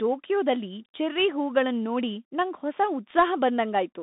ಟೋಕಿಯೊದಲ್ಲಿ cherry ಹೂಗಳನ್ ನೋಡಿ ನಂಗ್ ಹೊಸ ಉತ್ಸಾಹ ಬಂದಂಗಾಯ್ತು.